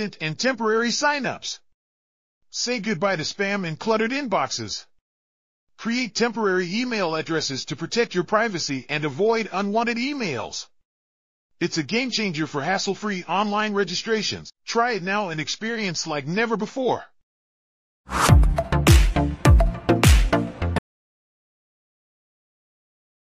and temporary signups. Say goodbye to spam and cluttered inboxes. Create temporary email addresses to protect your privacy and avoid unwanted emails. It's a game changer for hassle-free online registrations. Try it now and experience like never before you